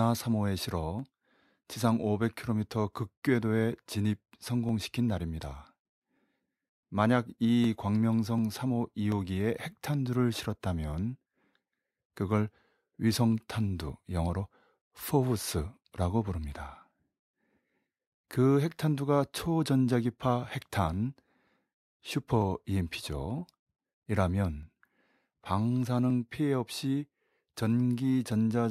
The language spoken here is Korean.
3호에 실어 지상 500km 극궤도에 진입 성공시킨 날입니다. 만약 이 광명성 3호 2호기에 핵탄두를 실었다면 그걸 위성탄두 영어로 포브스라고 부릅니다. 그 핵탄두가 초전자기파 핵탄, 슈퍼 EMP죠. 이라면 방사능 피해 없이 전기